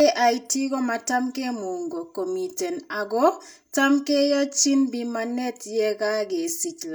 NAIT komatam kimungo komiten ago tam keyachin bimanet yekagesich